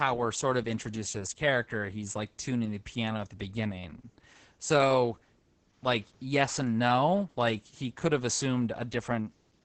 how we're sort of introduced to his character. He's like tuning the piano at the beginning. So, like, yes and no. Like, he could have assumed a different,